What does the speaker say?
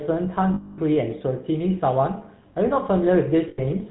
Tan Hwee and Surtini Sarwan are you not familiar with these names